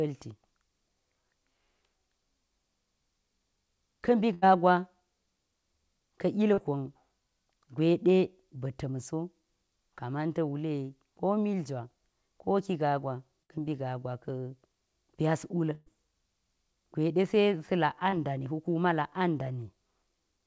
pa̱lti ka̱ mbi gagwa ka̱ ilgon gwede ba̱ tamson kaman ta̱k wule ko miljwa, ko ki ga gwa ka̱ mbi ga gwa ka̱ byas wul gwe sa sa̱ lak andani, hukuma lak an dani